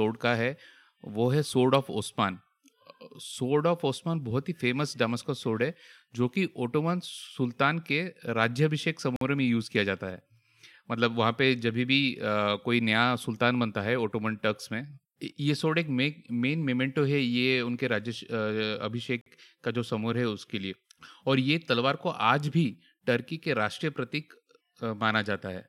सोड का है वो है sword of Osman sword of Osman बहुत ही फेमस डामस्को सोर्ड है जो कि ओटोमन सुल्तान के राज्याभिषेक समारोह में यूज़ किया जाता है मतलब वहाँ पे जब भी आ, कोई नया सुल्तान बनता है ओटोमन टर्क्स में ये सोर्ड एक मेन मेमेंटो है ये उनके राज्य अभिषेक का जो समूह है उसके लिए और ये तलवार को आज भी टर्की के राष्ट्रीय प्रतीक माना जाता है